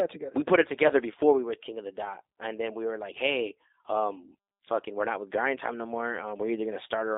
that together. we put it together before we were King of the Dot, and then we were like, hey, um, fucking, we're not with Grind Time no more. Um, we're either gonna start our own.